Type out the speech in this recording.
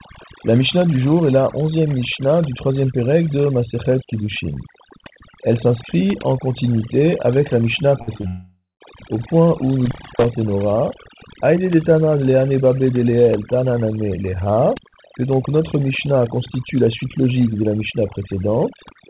La Mishnah du jour est la onzième Mishnah du troisième Pérec de Massechet Kiddushin. Elle s'inscrit en continuité avec la Mishnah précédente, au point où nous Barthénora que donc notre Mishnah constitue la suite logique de la Mishnah précédente.